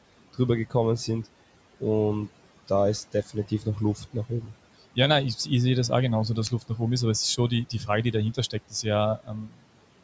drüber gekommen sind. Und da ist definitiv noch Luft nach oben. Ja, nein, ich, ich, sehe das auch genauso, dass Luft nach oben ist, aber es ist schon die, die Frage, die dahinter steckt, ist ja, ähm,